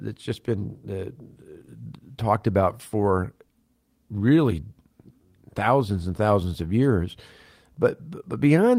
it's just been uh, talked about for really thousands and thousands of years. But but beyond